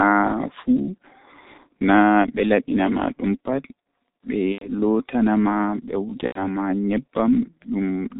dum jungo am